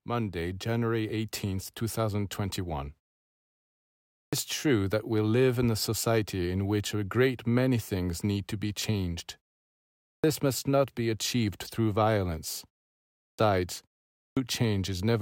Monday, January 18, 2021. is true that we live in a society in which a great many things need to be changed, this must not be achieved through violence. Besides, true change is never